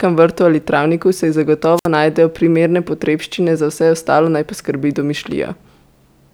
vrtu ali travniku se zagotovo najdejo primerne potrebščine, za vse ostalo naj poskrbi domišljija!